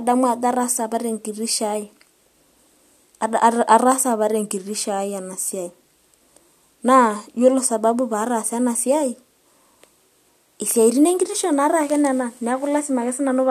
adamu ajo ataasa apa te kitisho ai, ataasa apa te kitisho ai ena siai. naa iyiolo sababu pee ataasa ena siai, isaitin enkitisho naa diii ake nena. neeku lasima ake pee